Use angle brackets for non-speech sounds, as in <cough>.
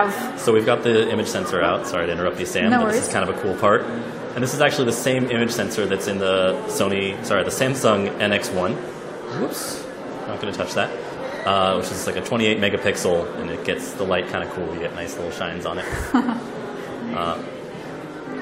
Yeah. So we've got the image sensor out. Sorry to interrupt you, Sam, no but worries. this is kind of a cool part. And this is actually the same image sensor that's in the Sony, sorry, the Samsung NX1. Whoops, not gonna touch that uh, which is like a 28 megapixel, and it gets the light kind of cool. You get nice little shines on it. <laughs> uh,